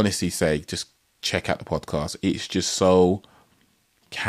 honestly say just check out the podcast. It's just so